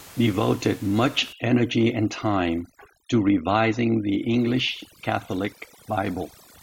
devoted much energy and time to revising the English Catholic Bible.